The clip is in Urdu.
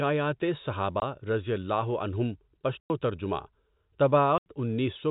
حکایاتِ صحابہ رضی اللہ عنہم پشتو ترجمہ، طباعت انیس سو